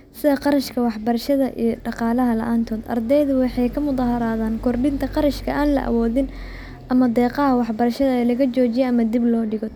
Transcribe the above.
qarashka wax barashaada iyo shaqalaha laanto ardeyda waxee ka mudaharadhan kordinta qarashka an la awodhin ama deqaha wax barashaada laga jojiya ama dib lo diga